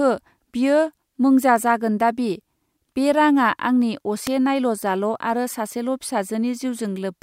बियो मोंजा जागोन दाबि? बे राङा आंनि असे नायल जाल आरो सासेल' फिसाजोनि जिउजों लोब्बा